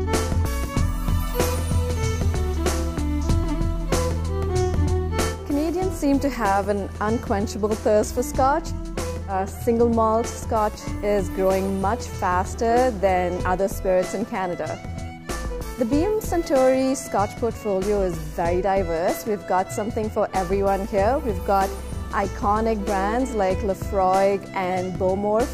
Canadians seem to have an unquenchable thirst for Scotch. Uh, single malt Scotch is growing much faster than other spirits in Canada. The Beam Suntory Scotch portfolio is very diverse. We've got something for everyone here. We've got iconic brands like Laphroaig and Bowmore